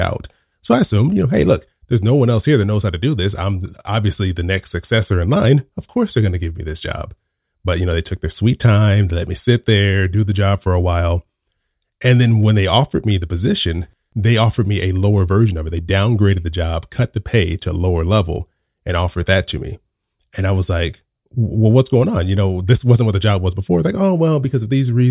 out. So I assumed, you know, hey, look, there's no one else here that knows how to do this. I'm obviously the next successor in line. Of course they're going to give me this job. But, you know, they took their sweet time They let me sit there, do the job for a while. And then when they offered me the position, they offered me a lower version of it. They downgraded the job, cut the pay to a lower level, and offered that to me. And I was like, well, what's going on? You know, this wasn't what the job was before. Like, oh, well, because of these